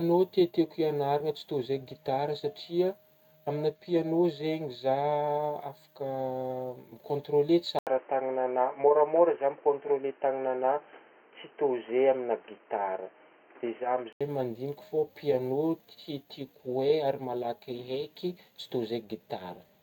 tietieko hianaragna tsy tô zay gitara satria aminah pianô zegny zah afaka mi-controler tsara tanagna agnah, môramôra zah mi-controler tanagna agnah tsy toy zey aminah gitara, de zah amin'izey mandigniky fô pianô tiatiako ho hay ary malaky haiky tsy to zay gitara.